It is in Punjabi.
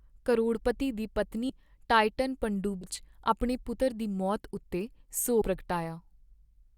ਕਰੋੜਪਤੀ ਦੀ ਪਤਨੀ ਟਾਈਟਨ ਪਣਡੁੱਬੀ ਵਿੱਚ ਆਪਣੇ ਪੁੱਤਰ ਦੀ ਮੌਤ ਉੱਤੇ ਸੋਗ ਪ੍ਰਗਟਾਇਆ।